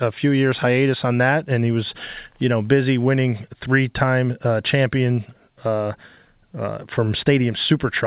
a, few years hiatus on that, and he was, you know, busy winning three-time uh, champion uh, uh, from Stadium Super Truck.